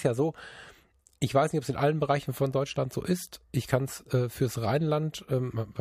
ja so, ich weiß nicht, ob es in allen Bereichen von Deutschland so ist. Ich kann es äh, fürs Rheinland, ähm,